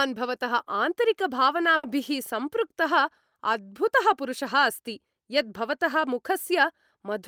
भवतः आन्तरिकभावनाभिः सम्पृक्तः अद्भुतः पुरुषः अस्ति, यत् भवतः मुखस्य